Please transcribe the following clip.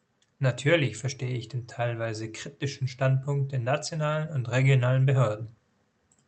Natürlich verstehe ich den teilweise kritischen Standpunkt der nationalen und regionalen Behörden.